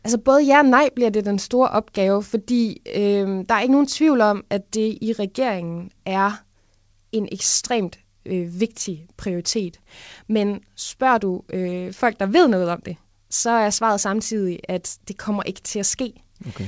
Altså både ja og nej bliver det den store opgave, fordi øh, der er ikke nogen tvivl om, at det i regeringen er en ekstremt øh, vigtig prioritet. Men spørger du øh, folk, der ved noget om det, så er svaret samtidig, at det kommer ikke til at ske. Okay.